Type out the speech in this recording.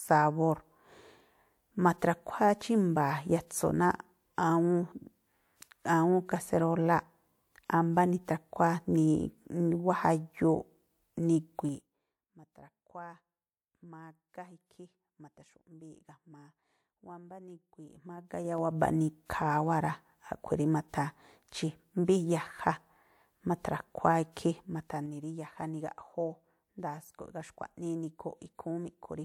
sabór. Ma̱tra̱khuáá chímba̱a̱ yatsu náa̱ꞌ awúún awúún kaseróláa̱ꞌ, ámbá nitrakhuáá, mi̱i̱ꞌ, wáa̱ jayuuꞌ nigui̱i̱ꞌ ma̱thra̱khuáá mágá ikhí, ma̱tha̱xu̱mbíi̱ꞌ ga̱jma̱a. Wámbá nigui̱i̱ꞌ jmágá, yáá wabaꞌ nikhaa wáa̱ rá, a̱ꞌkhui̱ rí ma̱tha̱chi̱jbí yaꞌja ma̱thrakhuáá ikhí, ma̱tha̱ni̱ rí yaja nigaꞌjóó, ndasko̱ꞌ. Jngáa̱ xkua̱ꞌnii inigu̱ꞌ ikhúún mi̱ꞌkhu rí